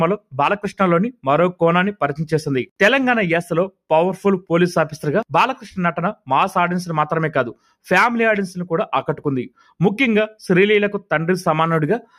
సినిమాలో బాలకృష్ణలోని మరో కోణాన్ని పరిచయం చేసింది తెలంగాణ యాసలో పవర్ఫుల్ పోలీస్ గా బాల బాలకృష్ణ నటన మాస్ ఆడియన్స్ని మాత్రమే కాదు ఫ్యామిలీ ఆడియన్స్ని కూడా ఆకట్టుకుంది ముఖ్యంగా శ్రీలీలకు తండ్రి సమానుడిగా